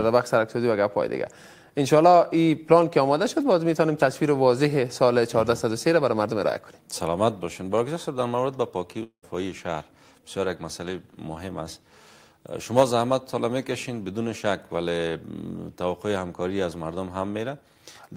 بخش سرکسازی و گپ دیگه انشالله این پلان که آماده شد باز میتونیم تصویر واضح سال 1403 را برای مردم ارائه کنیم سلامت باشین برگذشت در مورد با پاکی و صفایی شهر بسیار یک مسئله مهم است شما زحمت طلا میکشین بدون شک ولی توقع همکاری از مردم هم میره